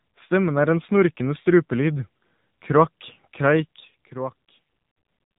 Stemmen er en snorkende strupelyd, kroak- kraik- kroak.